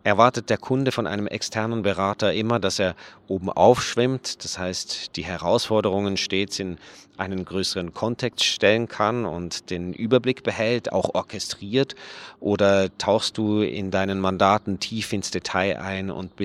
erwartet der Kunde von einem externen Berater immer, dass er oben aufschwimmt, das heißt die Herausforderungen stets in einen größeren Kontext stellen kann und den Überblick behält, auch orchestriert? Oder tauchst du in deinen Mandaten tief ins Detail ein und